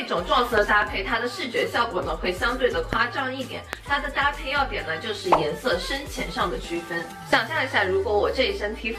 种撞色搭配，它的视觉效果呢会相对的夸张一点。它的搭配要点呢就是颜色深浅上的区分。想象一下，如果我这一身 Tiffany